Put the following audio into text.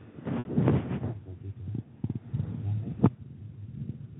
moyian orkurt naa mesesh ejing iltunganak